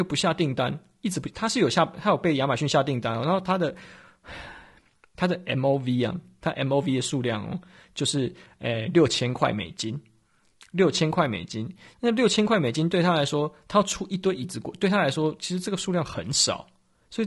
不下订单，一直不，他是有下，他有被亚马逊下订单，然后他的。他的 MOV 啊，他 MOV 的数量哦，就是诶六千块美金，六千块美金。那六千块美金对他来说，他要出一堆椅子，过，对他来说其实这个数量很少，所以